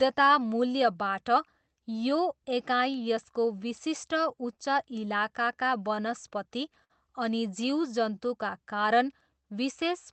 विविधता मूल्यबाट, यो एकाइ यसको विशिष्ट उच्च इलाकाका वनस्पति अनि जीवजन्तुका कारण विशेष